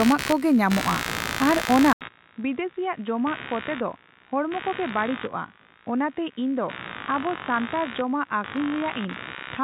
ᱡᱚᱢᱟᱜ ᱠᱚᱜᱮ ᱧᱟᱢᱚᱜᱼᱟ ᱾ᱟᱨ ᱚᱱᱟ ᱵᱤᱫᱮᱥᱤᱭᱟᱜ ᱡᱚᱢᱟᱜ ᱠᱚᱛᱮ ᱫᱚ ᱦᱚᱲᱢᱚ ᱠᱚᱜᱮ ᱵᱟᱲᱤᱡᱚᱜᱼᱟ ᱾ᱚᱱᱟᱛᱮ ᱤᱧ ᱫᱚ ᱟᱵᱚ ᱥᱟᱱᱛᱟᱲ ᱡᱚᱢᱟᱜ ᱟᱹᱠᱷᱨᱤᱧ ᱨᱮᱭᱟᱜ ᱤᱧ ᱴᱷᱟᱸᱣ